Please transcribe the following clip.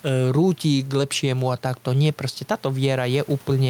rúti k lepšiemu a takto. Nie, proste táto viera je úplne